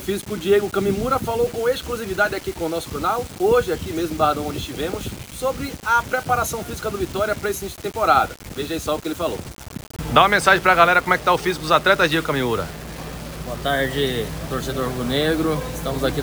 físico Diego Kamimura falou com exclusividade aqui com o nosso canal, hoje aqui mesmo em Barão onde estivemos, sobre a preparação física do Vitória para esse início de temporada. Veja aí só o que ele falou. Dá uma mensagem para a galera como é que tá o físico dos atletas, Diego Kamimura. Boa tarde, torcedor rubro-negro. Estamos aqui